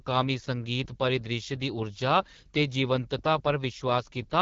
मकामी संगीत परिद्रिश्श दी ऊर्जा ते जीवंतता पर विश्वास कीता